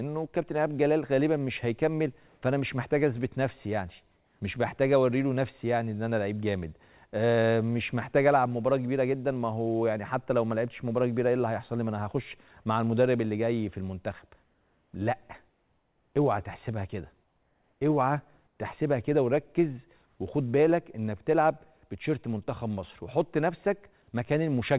انه كابتن ايهاب جلال غالبا مش هيكمل فانا مش محتاج اثبت نفسي يعني مش محتاج اوري له نفسي يعني ان انا لعيب جامد آه، مش محتاج العب مباراه كبيره جدا ما هو يعني حتى لو ما لعبتش مباراه كبيره ايه اللي هيحصل لي ما انا هخش مع المدرب اللي جاي في المنتخب لا اوعى تحسبها كده اوعى تحسبها كده وركز وخد بالك انك بتلعب بتشيرت منتخب مصر وحط نفسك مكان المشجع